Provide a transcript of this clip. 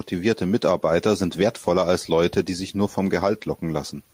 motivierte Mitarbeiter sind wertvoller als Leute, die sich nur vom Gehalt locken lassen.